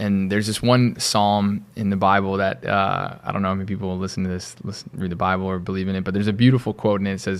and there's this one Psalm in the Bible that, uh, I don't know how many people listen to this, listen, read the Bible or believe in it, but there's a beautiful quote and it. it says,